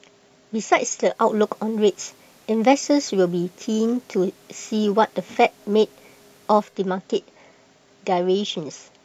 besides the outlook on rates investors will be keen to see what the fed made of the market gyrations